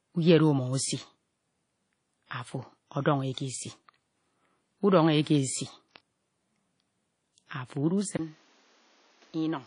Uyed e uma usi, afo ọdọñ e ke esi, udọñ e ke esi, ofo udusin inuñ,